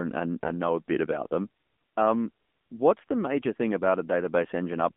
and, and, and know a bit about them. Um, what's the major thing about a database engine